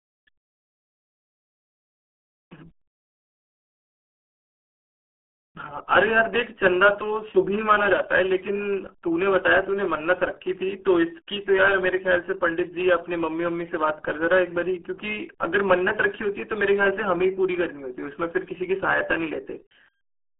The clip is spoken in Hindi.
है हाँ अरे यार देख चंदा तो शुभ ही माना जाता है लेकिन तूने बताया तूने मन्नत रखी थी तो इसकी तो यार मेरे ख्याल से पंडित जी अपनी मम्मी मम्मी से बात कर जरा एक बारी क्योंकि अगर मन्नत रखी होती है तो मेरे ख्याल से हमें ही पूरी करनी होती है उसमें फिर किसी की सहायता नहीं लेते